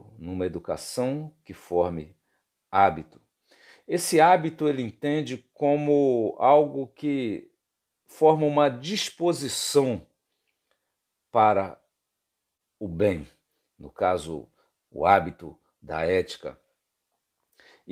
numa educação que forme hábito. Esse hábito ele entende como algo que forma uma disposição para o bem. No caso, o hábito da ética.